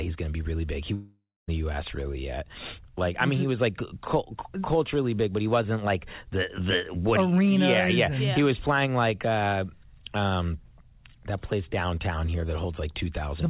he's gonna be really big he the us really yet like i mean he mm-hmm. was like cu- culturally big but he wasn't like the the what arena yeah, yeah, yeah he was playing like uh um that place downtown here that holds like two thousand. The